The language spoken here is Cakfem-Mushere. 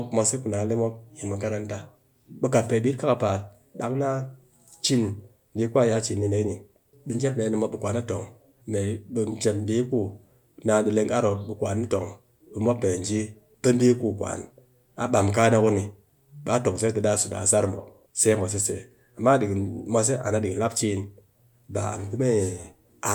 ku na le mop makaranta, ɓe kat mee ɓit kakapaat, dang na cin mbi ku a iya cin ni ɗee ni njep dee ni mop ɓe kwan a tong a mee be jee, mbi naan leng ar mop ɓe kwan a tong ɓe mop pe nji ku mbi ku kwan a mbam kaa na ku ni, ɗaa tong se tɨ ɗaa so di a sar mop se mwase se. Amma ɗikin mwase an a ɗikin lapcin, ba an ku mee